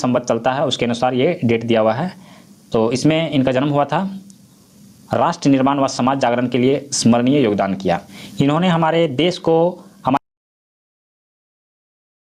संवत चलता है उसके अनुसार ये डेट दिया हुआ है तो इसमें इनका जन्म हुआ था राष्ट्र निर्माण व समाज जागरण के लिए स्मरणीय योगदान किया इन्होंने हमारे देश को हमारे